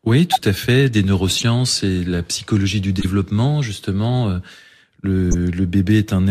oui, tout à fait. Des neurosciences et la psychologie du développement, justement. Euh, le, bébé est un